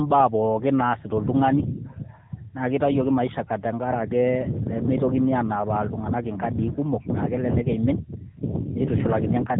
imbaa pookin naasita oltung'ani. naa keitayioki maisha card tenkaraki pee meitokini anapaailtung'anak inkaadii kumok naa kelelek eimin neitushulakini enkadi